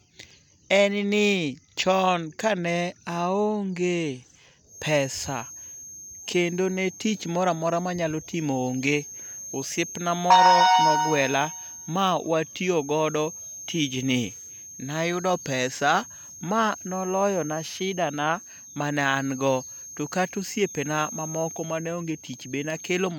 en ni chon kane aonge pesa kendo ne tich moro amora mananyalo timo onge, osiepna moro nogwela ma watiyogodo tijni. Nayudo pesa ma noloyona shidana ma naango, to kata osiepena mamoko ma ne onge tich be nakelo